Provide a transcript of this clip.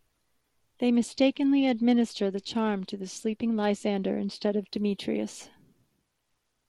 They mistakenly administer the charm to the sleeping Lysander instead of Demetrius.